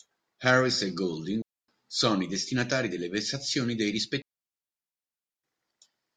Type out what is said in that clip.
Harris e Goulding sono i destinatari delle vessazioni dei rispettivi